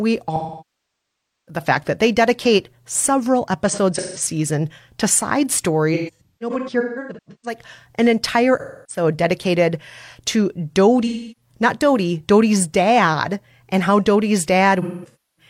we fact that they dedicate several episodes of this season to side stories that nobody here cares about? There's like an entire dedicated to Dodi, not Dodi, Dodi's dad and how Dodi's dad went from